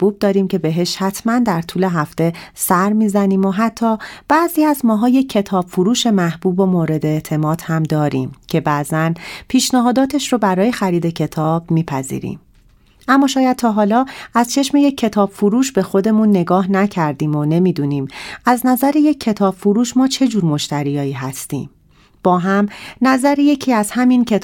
داریم که بهش حتما در طول هفته سر میزنیم و حتی بعضی از ماها یک کتاب فروش محبوب و مورد اعتماد هم داریم که بعضا پیشنهاداتش رو برای خرید کتاب میپذیریم. اما شاید تا حالا از چشم یک کتاب فروش به خودمون نگاه نکردیم و نمیدونیم از نظر یک کتاب فروش ما چه جور مشتریایی هستیم. با هم نظر یکی از همین کتاب